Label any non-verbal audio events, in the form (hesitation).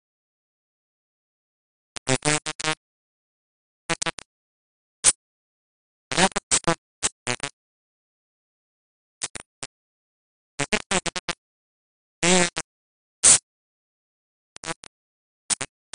sukari navutinyu. (hesitation) vangwetsanga e chaita kachira sukari novutinyu. Alafu vusumaa vwosi khurakanga matuma etwe avene, lakini nalenjera kama ebei ya matuma, ovusye, kho olaukanga orii sahi